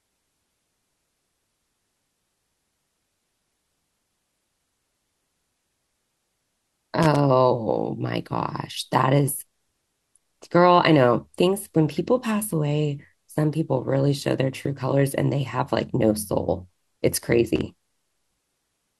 Oh my gosh, that is Girl, I know things when people pass away, some people really show their true colors and they have like no soul. It's crazy.